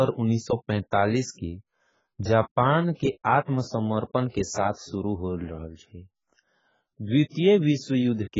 उन्नीस सौ पैतालीस। के जापान के आत्मसमर्पण के साथ शुरू होयल रहल छे। द्वितीय विश्वयुद्ध के